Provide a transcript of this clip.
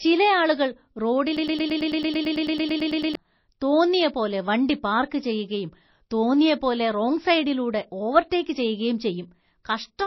ചിലയാളുകള്‍ റോഡില്‍ തോന്നിയ പോലെ വണ്ടി പാര്‍ക്ക് ചെയ്യുകയും തോന്നിയ പോലെ റോങ് സൈഡിലൂടെ ഓവര്‍ടേക്ക് ചെയ്യുകയും ചെയ്യും, കഷ്ടം